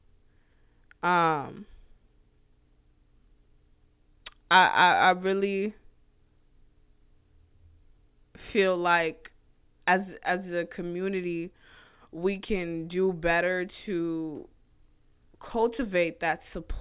um I I, I really feel like as as a community we can do better to cultivate that support